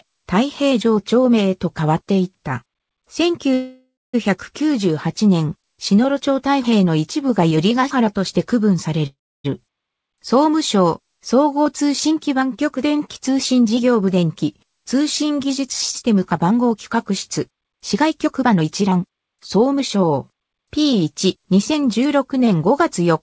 太平城町名へと変わっていった。1998年、篠路町太平の一部が百合ヶ原として区分される。総務省、総合通信基盤局電気通信事業部電気、通信技術システム化番号企画室、市外局番の一覧、総務省。P1、2016年5月4